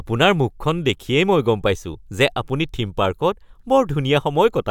আপোনাৰ মুখখন দেখিয়েই মই গম পাইছোঁ যে আপুনি থীম পাৰ্কত বৰ ধুনীয়া সময়